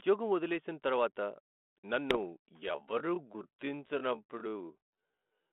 ఉద్యోగం వదిలేసిన తర్వాత నన్ను ఎవరూ గుర్తించనప్పుడు